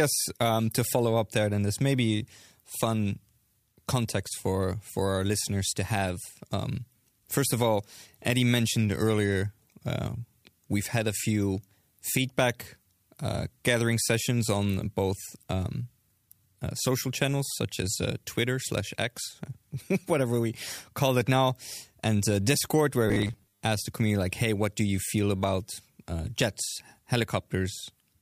guess um, to follow up there, then this may be fun context for for our listeners to have. Um, first of all, Eddie mentioned earlier um, we've had a few feedback uh, gathering sessions on both um, uh, social channels such as uh, Twitter slash X, whatever we call it now, and uh, Discord, where we asked the community, like, hey, what do you feel about uh, jets, helicopters?